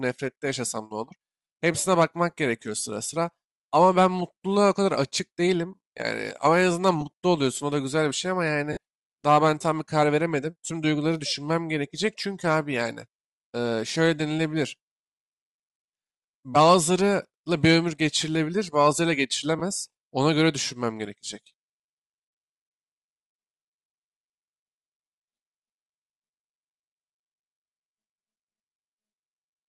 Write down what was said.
nefrette yaşasam ne olur. Hepsine bakmak gerekiyor sıra sıra. Ama ben mutluluğa o kadar açık değilim. Yani ama en azından mutlu oluyorsun. O da güzel bir şey ama yani daha ben tam bir karar veremedim. Tüm duyguları düşünmem gerekecek. Çünkü abi yani eee, şöyle denilebilir. Bazılarıyla bir ömür geçirilebilir, bazılarıyla geçirilemez. Ona göre düşünmem gerekecek.